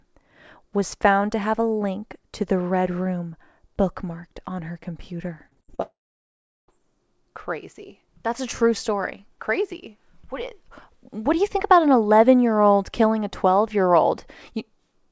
was found to have a link to the Red Room bookmarked on her computer. crazy. That's a true story. Crazy. What, what do you think about an 11 year old killing a 12 year old? You,